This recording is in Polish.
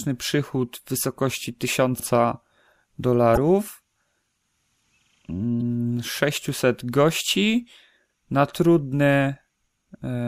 przychód w wysokości 1000 dolarów 600 mm, gości. Na trudny e,